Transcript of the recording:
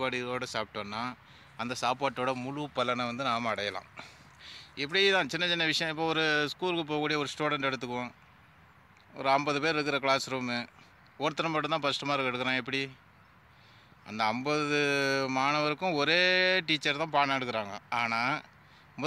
ஈடுபாடோடு சாப்பிட்டோன்னா அந்த சாப்பாட்டோட முழு பலனை வந்து நாம் அடையலாம் இப்படி தான் சின்ன சின்ன விஷயம் இப்போ ஒரு ஸ்கூலுக்கு போகக்கூடிய ஒரு ஸ்டூடெண்ட் எடுத்துக்குவோம் ஒரு ஐம்பது பேர் இருக்கிற கிளாஸ் ரூமு ஒருத்தர் மட்டும்தான் ஃபஸ்ட் மார்க் எடுக்கிறான் எப்படி அந்த ஐம்பது மாணவருக்கும் ஒரே டீச்சர் தான் பாடம் எடுக்கிறாங்க ஆனால்